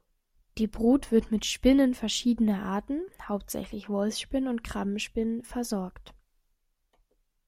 Die Brut wird mit Spinnen verschiedener Arten, hauptsächlich Wolfsspinnen und Krabbenspinnen versorgt.